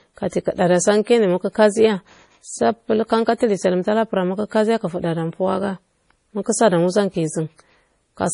kafe kada sange nimuku kaziya safai kangatu lisalum sala furanmako kaziya fudadan fuu waga mukusadan wusange zum